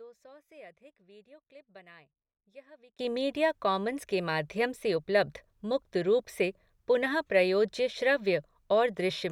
दो सौ से अधिक वीडियो क्लिप बनाएं, यह विकिमीडिया कॉमन्स के माध्यम से उपलब्ध मुक्त रूप से पुन प्रयोज्य श्रव्य और दृश्यमान